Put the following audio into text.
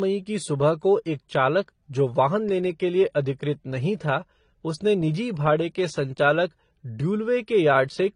मई की सुबह को एक चालक जो वाहन लेने के लिए अधिकृत नहीं था, उसने निजी भाड़े के संचालक ड्यूलवे के यार्ड से